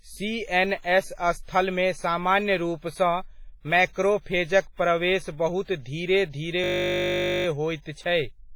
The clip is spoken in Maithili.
सी.एन.एस. स्थलमे सामान्य रूपसँ मैक्रोफेजक प्रवेश बहुत धीेरे धीरे होइत छै।